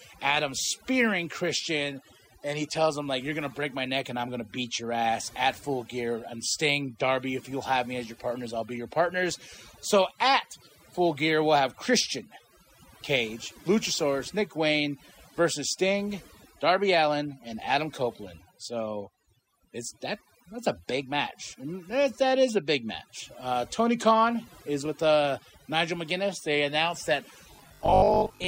Adam spearing Christian, and he tells him like, "You're gonna break my neck, and I'm gonna beat your ass at Full Gear." And Sting, Darby, if you'll have me as your partners, I'll be your partners. So at Full Gear, we'll have Christian, Cage, Luchasaurus, Nick Wayne versus Sting, Darby Allin, and Adam Copeland. So it's that that's a big match, and that's, that is a big match. Uh, Tony Khan is with uh, Nigel McGuinness. They announced that All